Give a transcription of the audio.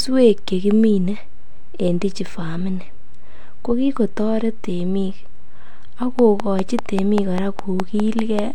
kesweek chegimine en DigiFarm ini, ko kigotoreet temiik agogochi temik koraa kogilgee